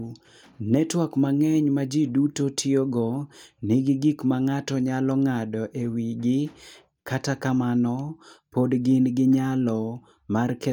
Netwak mang'eny ma ji duto tiyogo, nigi gik ma ng'ato nyalo ng'ado e wigi. Kata kamano, pod gin gi nyalo mar